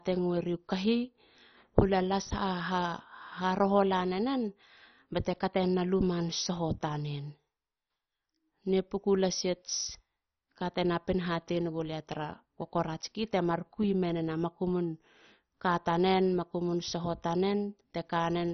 ngueriu kahi. hula las haroho la nenen bete katenen a luman soho tanen. Ne puku lasi ats kate napin hatei negulia tara kokotatski te mar kui menena makumun ka tanen. makumun soho tanen te kanen